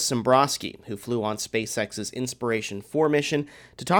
Sembroski, who flew on SpaceX's Inspiration 4 mission, to talk